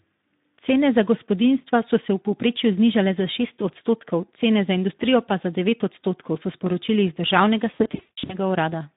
Cene za gospodinjstva so se v povprečju znižale za šest odstotkov, cene za industrijo pa za devet odstotkov, so sporočili iz državnega statističnega urada.